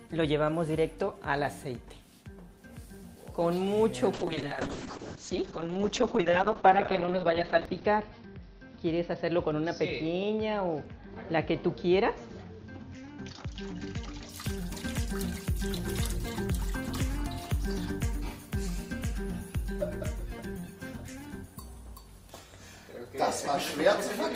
lo llevamos directo al aceite. Con mucho cuidado, ¿sí? Con mucho cuidado para que no nos vaya a salpicar. ¿Quieres hacerlo con una pequeña o la que tú quieras? Das war schwer zu